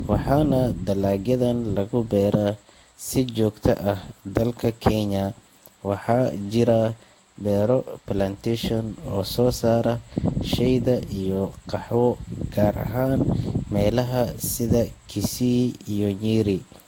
waxaana dalagyadan lagu beeraa si joogto ah. Dalka Kenya, waxaa jira beero plantation oo soo saara shayda iyo qaxwo, gaar ahaan meelaha sida Kisii iyo Nyeri.